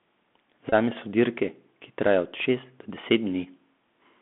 Zame so dirke, ki trajajo od šest do deset dni.